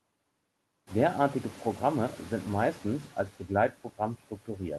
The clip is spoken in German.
Derartige Programme sind meistens als Begleitprogramm strukturiert.